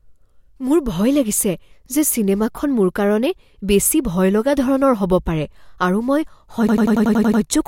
মোৰ ভয় লাগিছে যে চিনেমাখন মোৰ কাৰণে বেছি ভয়লগা ধৰণৰ হ'ব পাৰে আৰু মই সহ্য